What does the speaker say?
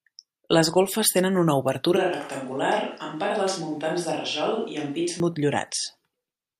Les golfes tenen una obertura rectangular amb part dels muntants de rajol i ampits motllurats.